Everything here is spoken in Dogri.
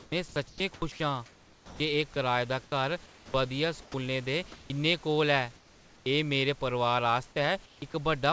में सच्चैं खुश आं जे एह् कराए दा घर बधिया स्कूलें दे इन्ने कोल ऐ। एह् मेरे परोआरै आस्तै इक बड्डा